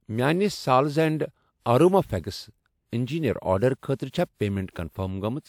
میانہِِ salts and aroma فیگِس اِنٛجیٖٖر آرڈرٕ خٲطرٕ چھا پیمیٚنٹ کنفٔرم گٔمٕژ؟